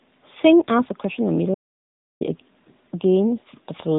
Singh asked A question on middle policies again the